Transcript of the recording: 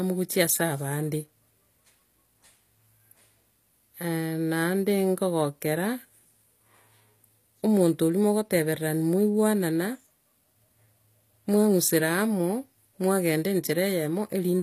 gochia ase abande. naenda nkogogera, omonto oria mogotebererania mwaigwanana, mwang'usera amo, mwagenda enchera eyemo erinde